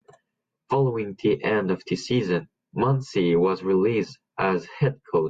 Following the end of the season, Munsey was released as head coach.